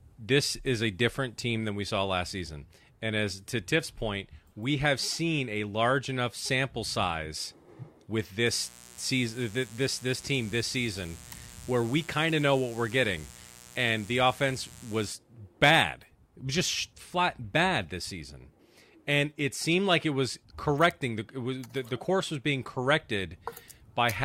this is a different team than we saw last season and as to tiff's point we have seen a large enough sample size with this season this this team this season where we kind of know what we're getting and the offense was bad it was just flat bad this season and it seemed like it was correcting the it was, the, the course was being corrected by